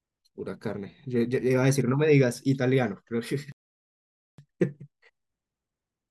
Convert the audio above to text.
Pura carne. Yo, yo- yo iba a decir, no me digas italiano. creo que-